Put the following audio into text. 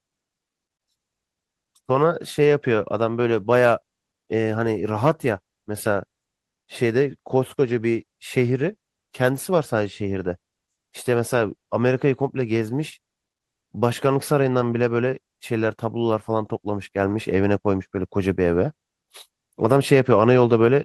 Sonra şey yapıyor adam böyle baya e, hani rahat ya. Mesela şeyde koskoca bir şehri kendisi var sadece şehirde. İşte mesela Amerika'yı komple gezmiş. Başkanlık sarayından bile böyle şeyler tablolar falan toplamış gelmiş evine koymuş böyle koca bir eve. Adam şey yapıyor ana yolda böyle